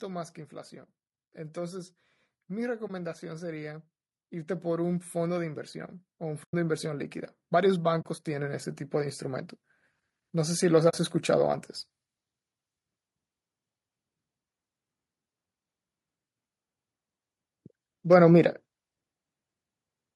más que inflación. Entonces, mi recomendación sería irte por un fondo de inversión o un fondo de inversión líquida. Varios bancos tienen ese tipo de instrumento. No sé si los has escuchado antes. Bueno, mira,